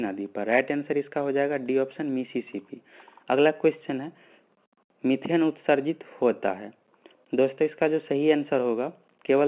नदी पर right answer इसका हो जाएगा डी ऑप्शन मिसिसिपी अगला क्वेश्चन है मिथेन उत्सर्जित होता है दोस्तों इसका जो सही आंसर होगा केवल